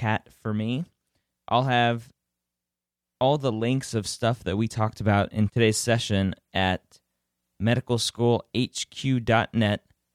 mcatforme. I'll have all the links of stuff that we talked about in today's session at medicalschoolhq.net